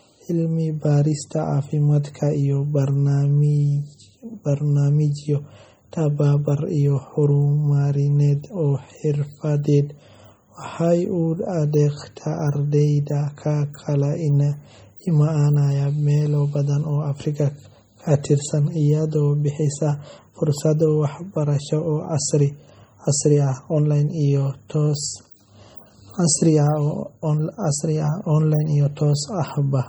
nidaamka daryeelka caafimaadka